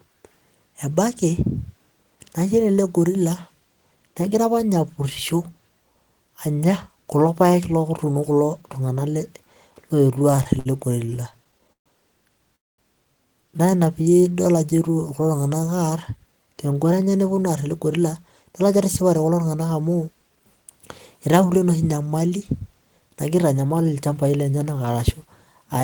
ebaki ore elegorila negira apa ninye apurisho ebaki negira anya kulo paek lekulo tunganak ogira aar elegorilla na ina peidiol ajo egira ltunganak aar elegorila tengoro amu itautuo enoshi nyamali nagira aitanyamal